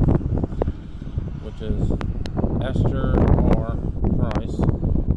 which is Esther R. Price.